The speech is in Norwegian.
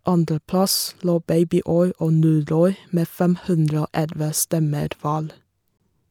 andreplass lå "Babyoil" og "Noroil" med 511 stemmer hver.